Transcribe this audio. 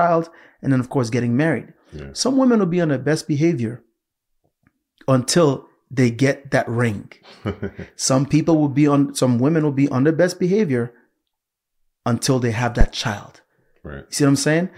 child, and then, of course, getting married. Yeah. Some women will be on their best behavior until they get that ring. some people will be on, some women will be on their best behavior until they have that child. Right. You see what I'm saying?